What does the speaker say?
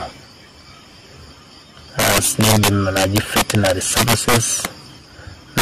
, naas esiai naji vetinary services ,naa